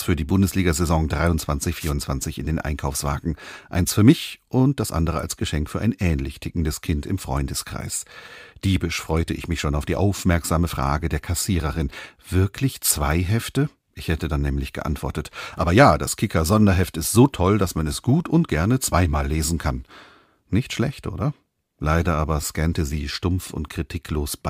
für die Bundesliga-Saison 23-24 in den Einkaufswagen. Eins für mich und das andere als Geschenk für ein ähnlich tickendes Kind im Freundeskreis. Diebisch freute ich mich schon auf die aufmerksame Frage der Kassiererin. Wirklich zwei Hefte? Ich hätte dann nämlich geantwortet. Aber ja, das Kicker Sonderheft ist so toll, dass man es gut und gerne zweimal lesen kann. Nicht schlecht, oder? Leider aber scannte sie stumpf und kritiklos